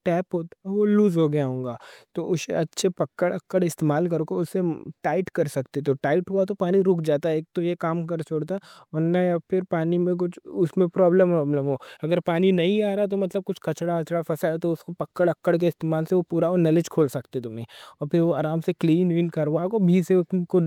ٹیپ ہوتا، وہ لوز ہو گیا ہوگا۔ تو اچھے پکڑ اکڑ استعمال کرو، اس سے ٹائٹ کر سکتے۔ ٹائٹ ہوا تو پانی رک جاتا، یہ کام کر چھوڑتا۔ ونہاں پھر پانی میں کچھ پرابلم ہو۔ اگر پانی نہیں آ رہا تو کچھ فس آیا، تو پکڑ اکڑ کے استعمال سے پورا نل کھول سکتے۔ اور پھر آرام سے کلین ون کروا کو، اس کو